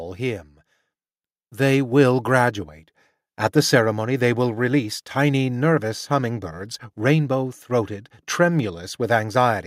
him. They will graduate, at the ceremony, they will release tiny, nervous hummingbirds, rainbow throated, tremulous with anxiety,